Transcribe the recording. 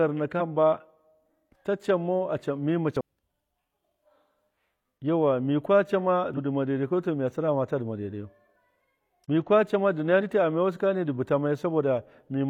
garnake ta commun mima gauwa mika cama duma dadaiya mi tsiramc maa dauidaiya mika canmu tii sabida a maiwasi